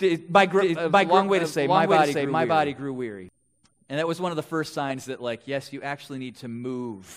my, a long way to say, my body grew weary. And that was one of the first signs that, like, yes, you actually need to move.